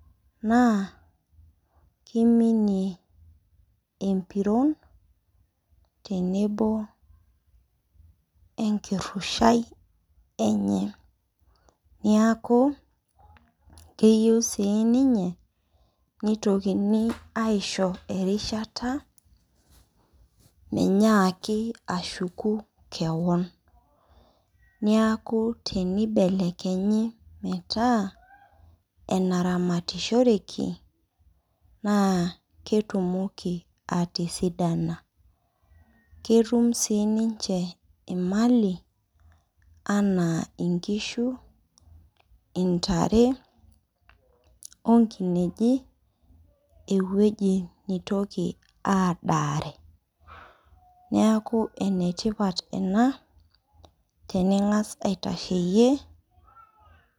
naa kiminie empiron tenebo enkirrushai enye. Niaku, keyieu si ninye nitokini aisho erishata, menyaaki ashuku kewon. Niaku tenibelekenyi metaa enaramatishoreki, naa ketumoki atisidana. Ketum sininche imali anaa inkishu, intare, onkinejik ewueji nitoki adaare. Niaku enetipat ena, tening'as aitasheyie